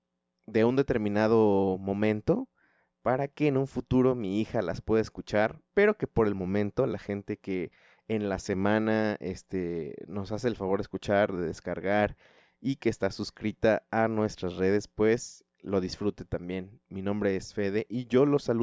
de un determinado momento para que en un futuro mi hija las pueda escuchar, pero que por el momento la gente que en la semana este, nos hace el favor de escuchar, de descargar y que está suscrita a nuestras redes, pues lo disfrute también. Mi nombre es Fede y yo lo saludo